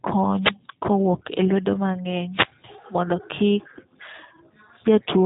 kony kowuok e lwedo mang'eny mondo kik jatuo